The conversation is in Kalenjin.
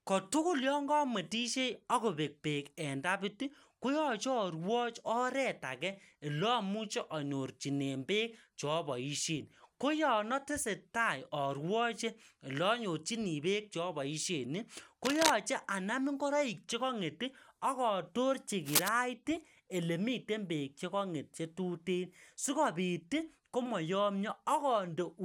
kotugul yongo komwetishei ak kobek beek en tapit ii koyoche arwoch oret age ele amuche anyorunen beek cheoboishen koyon otesetai arwoche ele anyorchini beek cheoboishenii koyoche anam chekong'et ii ak otorchi kirait ii elemiten beek chekong'et chetutensikopit komoyomio akonde